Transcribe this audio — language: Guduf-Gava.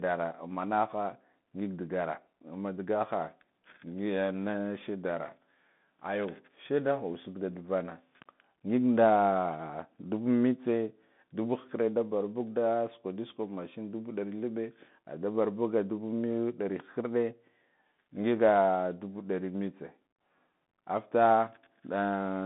ra amma naha ngig dagara, amma da gaha ngig eh na sheda ra aya shedda usug da davana ngig nda duba mitse duba khakarde da barbuga da sukwendu sukwu mashene duba duri thabbe a da barbasa duba dori khakarde, ngiga duba tari mitse after